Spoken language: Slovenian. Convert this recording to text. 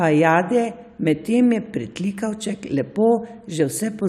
Japajade, medtem je pritlikavček lepo že vse